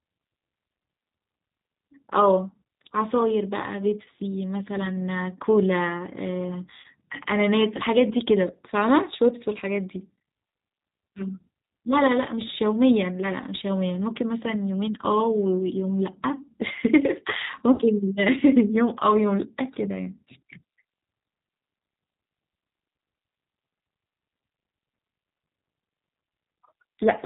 اه عصاير بقى بيبسي مثلا كولا آه اناناس الحاجات دي كده فاهمه شويبس والحاجات دي اه. لا لا لا مش يوميا لا لا مش يوميا ممكن مثلا يومين اه و- ويوم لا ممكن يوم او يوم لا كده يعني لا